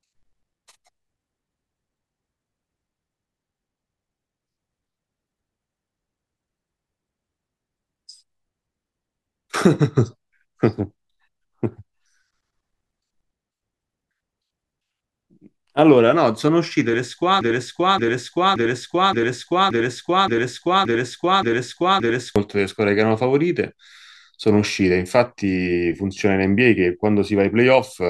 Allora, no, sono uscite le squadre molte delle squadre che erano favorite sono uscite. Infatti funziona in NBA che quando si va ai playoff,